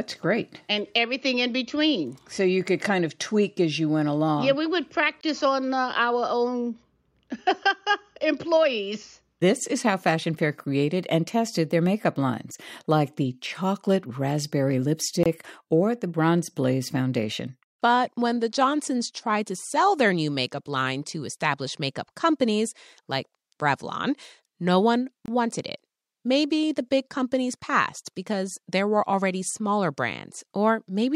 that's great. And everything in between. So you could kind of tweak as you went along. Yeah, we would practice on uh, our own employees. This is how Fashion Fair created and tested their makeup lines, like the chocolate raspberry lipstick or the bronze blaze foundation. But when the Johnsons tried to sell their new makeup line to established makeup companies like Revlon, no one wanted it. Maybe the big companies passed because there were already smaller brands, or maybe